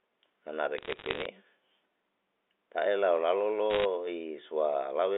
nanare kepenia ta'e lalo lalo lo i sua